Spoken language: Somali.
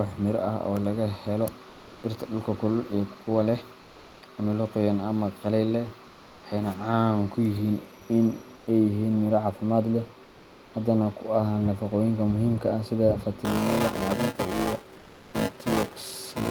miro ah oo laga helo dhirta dhulka kulul iyo kuwa leh cimilo qoyan ama qalayl leh, waxayna caan ku yihiin in ay yihiin miro caafimaad leh, hodan ku ah nafaqooyinka muhiimka ah sida fitamiinada, macdanta, iyo antioksidaamyada.